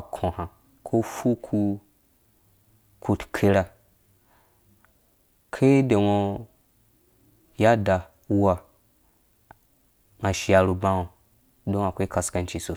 akɔha ko fu ku kerha kada ngɔ yadda wuha nga shia ru bãngɔ on akwai kaskanci sosei.